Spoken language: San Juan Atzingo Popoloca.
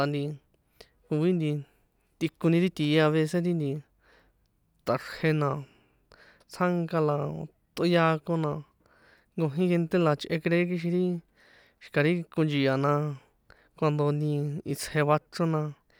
la nti koi nti tꞌikoni ri tie avece ri nti tꞌaxrje na, tsjánka la o̱ tꞌoyakon, na nkojín gente la chꞌe creer kixin ri xi̱ka̱ ri konchi̱a na cuando nti itsje va chrona,